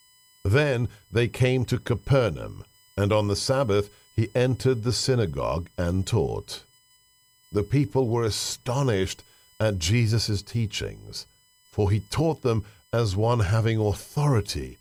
Then they came to Capernaum, and on the Sabbath he entered the synagogue and taught. The people were astonished at Jesus' teachings, for he taught them as one having authority